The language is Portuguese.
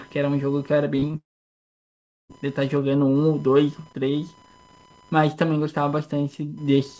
porque era um jogo que eu era bem de estar jogando um, ou dois, ou três, mas também gostava bastante desse